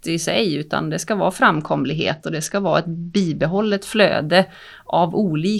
i sig, utan det ska vara framkomlighet och det ska vara ett bibehållet flöde av olika